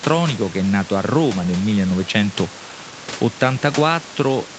Latronico che è nato a Roma nel 1984